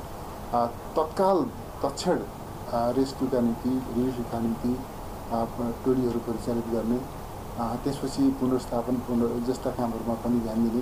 तत्काल तक्षण रेस्क्युका निम्ति रिलिफका निम्ति टोलीहरू परिचालित गर्ने त्यसपछि पुनर्स्थापन पुन जस्ता कामहरूमा पनि ध्यान दिने